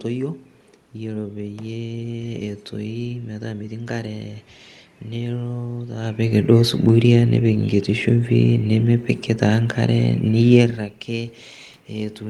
aitoyoo kore pee etooi metaa metii nkaare niloo taa apiik doo sufuria ,nipiik nkitii shuumfi , nimipiik taa nkaare niyeer ake atuu